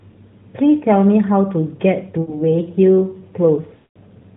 please tell me how to get to Weyhill Close